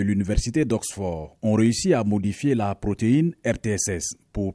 l'université d'Oxford ont réussi à modifier la protéine RTSS pour